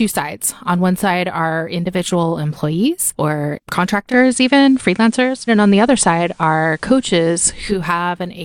sides. On one side are individual employees or contractors, even freelancers. And on the other side are coaches who have an